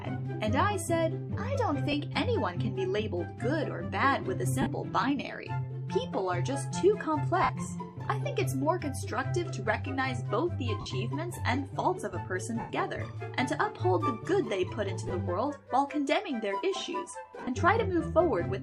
and I said, I don't think anyone can be labeled good or bad with a simple binary. People are just too complex. I think it's more constructive to recognize both the achievements and faults of a person together, and to uphold the good they put into the world while condemning their issues, and try to move forward with